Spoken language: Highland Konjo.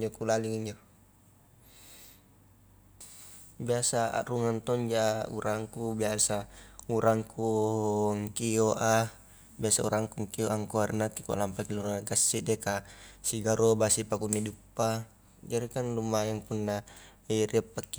injo kulaling injo, biasa arurung tongja urangku biasa urangku ngkio a biasa urangku kio a angkua ri nakke kua lampaki lurang kassi deh kah sigarobak sipakunne diuppa jarikan lumayan punna riek pakkio